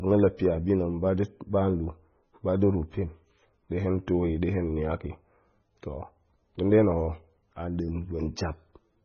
na̱ la pia bi na̱ hen ba da̱, ba nluu, hen ba da̱ ruu pin ɗe hen to i, ɗe hen niak i, toh ga̱n ɗe na̱ ho a na̱a̱n gwen jap